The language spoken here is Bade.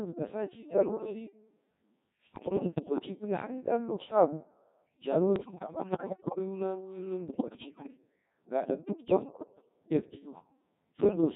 ja jitasaci jarweri kori jim dukva kwakweri har i damnok sabu jar sikafan na ayu kuma ayu narwari ge kuli gadək ɗibdau ɗek titlu fandou